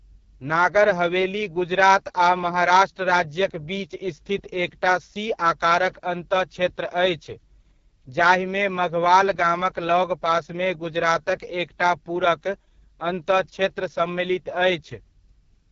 नागर हवेली गुजरात आ महाराष्ट्र राज्यक बीच स्थित एकटा सी आकारक अन्तःक्षेत्र अछि, जाहिमे मघवाल गामक लगपासमे गुजरातक एकटा पूरक अन्तःक्षेत्र सम्मिलित अछि।